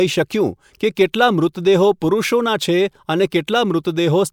થઈ શક્યું કે કેટલા મૃતદેહો પુરુષોનાં છે અને કેટલા મૃતદેહો